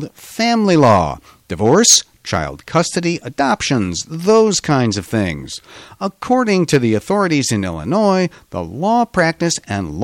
family law, divorce, child custody, adoptions, those kinds of things. According to the authorities in Illinois, the law practice and